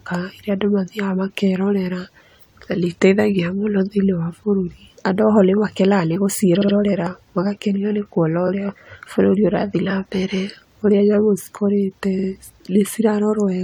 irĩa andũ mathiaga makerorera na nĩiteithagia mũno thĩiniĩ wa bũrũri andũ oho nĩmakenaga gũcĩerorera magaũenwa nĩ kũona ũrĩa bũrũri ũrathii na mbere, ũrĩa nyamũ cikũrĩte nĩcirarorwo wega